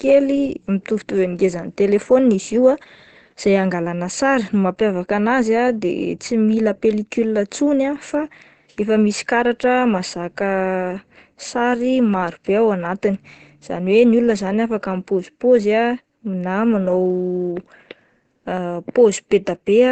kely mitovitovy angeza amin'ny telefona izy io zay angalana sary, ny mampiavaka anazy ah de tsy mila pellicule intsony ah fa efa misy karatra mahazaka sary maro be ao anatiny izany hoe ny olona izany ah afaka mipôzipôzy ah na manao pôzy be dia be